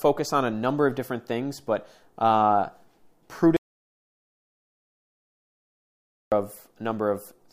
focus on a number of different things, but uh, prudence, of a number of